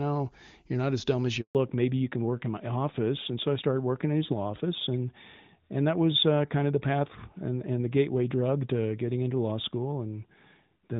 know, you're not as dumb as you look. Maybe you can work in my office. And so I started working in his law office. And and that was uh, kind of the path and, and the gateway drug to getting into law school, and then